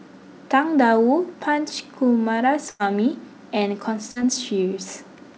Tang Da Wu Punch Coomaraswamy and Constance Sheares